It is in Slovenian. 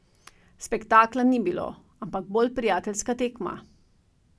Spektakla ni bilo, ampak bolj prijateljska tekma.